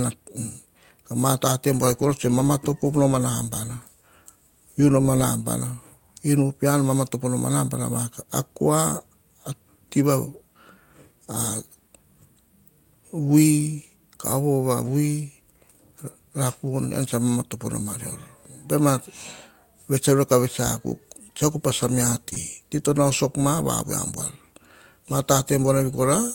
matate buar veri tsan mama topo nom a nabana. U nom a nabana, inu pean, mamatopo nom a nabana vakav. Akua, tiva vui, kaovo va vui, lapun, ean tsa mamotopo nom a rior baim vets. A rior ka vets akuk, tsiako upas a mia ti, i to nnao sok ma vavui a buar. Tate buuar veri kora, a